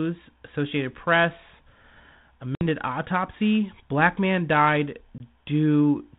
News, Associated Press, amended autopsy. Black man died due